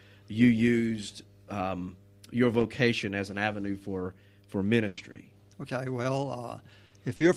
you used um, your vocation as an avenue for for ministry. Okay. Well, uh, if you're